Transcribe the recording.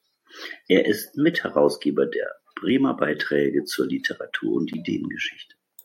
Er ist Mitherausgeber der "Bremer Beiträge zur Literatur- und Ideengeschichte".